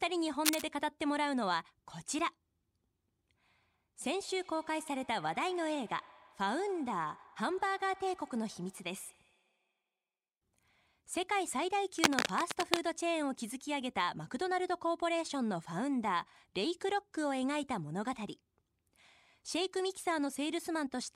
二人に本音で語ってもらうのはこちら。先週公開された話題の映画、ファウンダー、ハンバーガー帝国の秘密です。世界最大級のファーストフードチェーンを築き上げたマクドナルドコーポレーションのファウンダー、レイクロックを描いた物語。シェイクミキサーのセールスマンとし